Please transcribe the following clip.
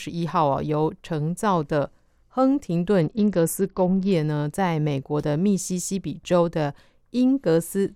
十一号啊，由成造的。亨廷顿·英格斯工业呢，在美国的密西西比州的英格斯